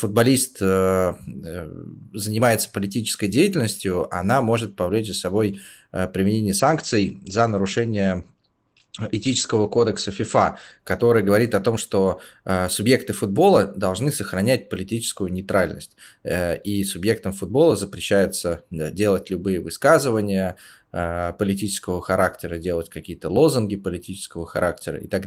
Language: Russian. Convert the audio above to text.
футболист э, занимается политической деятельностью, она может повлечь за собой применение санкций за нарушение этического кодекса ФИФА, который говорит о том, что э, субъекты футбола должны сохранять политическую нейтральность. Э, и субъектам футбола запрещается делать любые высказывания, Э, политического характера, делать какие-то лозунги политического характера и так